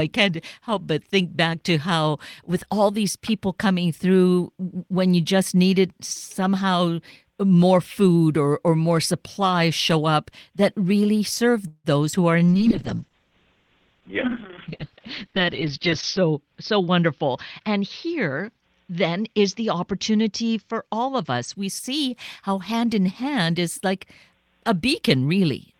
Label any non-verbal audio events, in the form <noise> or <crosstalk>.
I can't help but think back to how with all these people coming through when you just needed somehow more food or, or more supplies show up that really serve those who are in need of them. Yeah, Mm-hmm. <laughs> Yeah. That is just so so wonderful. And here then is the opportunity for all of us. We see how hand in hand is like a beacon, really.